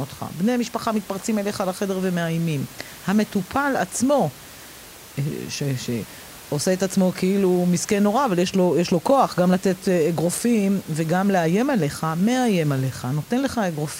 אותך, בני משפחה מתפרצים אליך לחדר ומאיימים. המטופל עצמו, אה, ש... ש עושה את עצמו כאילו הוא מסכן נורא, אבל יש לו, יש לו כוח גם לתת אה, אגרופים וגם לאיים עליך, מאיים עליך, נותן לך אגרופים.